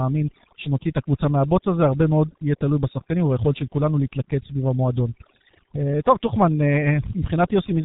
מאמין שנוציא את הקבוצה מהבוץ הזה, הרבה מאוד יהיה תלוי בשחקנים וביכולת של כולנו להתלכד סביב המועדון. Uh, טוב, טוחמן, uh, אה, מבחינת יוסי